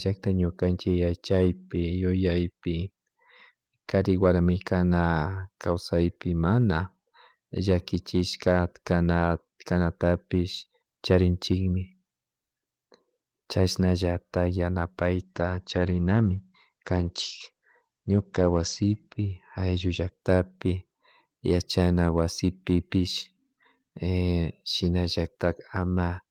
ñukanchik aychaypi yuyaypi kari warmi kana kawsaypi mana llakichishka kana kantapish charinchikmi chasnallatak yanapayta charinami kanchik ñuka wasipi ayllu llaktapi yachana wasipipish shina llatakta ama